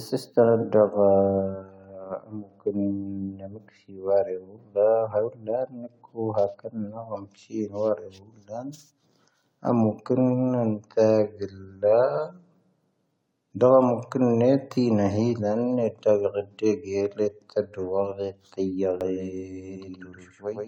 ⵙⵉⵙⵜⴻⵔ ⴰⴷⴰⴳ. ⴰⵎⵓⴽⵉⵏ ⵏⴰⵎⴰⵇⵙⵀⵉ ⵡⴰⵔⵉ ⵡⵓⵍⴰ. ⵀⴰⵡⵍⴰ ⵏⴰⴽⵓⵀⴰ ⴽⴰⵏⵏⴰ. ⴰⵎⴽⵙⵀⵉ ⵡⴰⵔⵉ ⵡⵓⵍⴰ. ⴰⵎⵓⴽⵉⵏ ⵏⴰⵜⴰⴰⴳ ⵍⴰⵍⴰ. ⴷⴰ ⴰⵎⵓⴽⵉⵏ ⵏⴰⵜⵉ ⵏⴰⵀⵉ ⵍⴰⵏⴰ. ⵏⴰⵜⴰⴰⴳ ⴰⴷⴰⴳ ⵢⴰⴷ ⵢⴰⴷ ⵢⴰⴷ ⵜⴰⴷⵡⴰⴳⴰ. ⵜⵉⵢⴰⴷ ⵢⴰⴷ ⵢⴰⴷ ⴷⵀⵓⵙⵀⵡⴰⵢⴰⵙ.